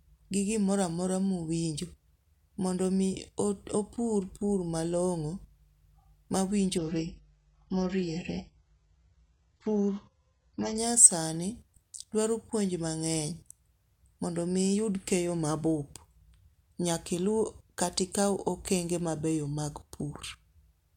gi gimora amora ma owinjo mondo mi opur pur moro malong'o mawinjore moriere, pur manyasani dwaro puonj mang'eny mondo omi iyud keyo ma bup, nyaka ilu kata ikaw okeng'e mabeyo mag pur.